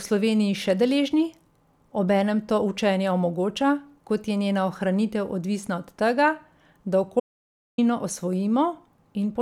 Sloveniji še deležni, obenem to učenje omogoča, kot je njena ohranitev odvisna od tega, da okoljsko vrlino osvojimo in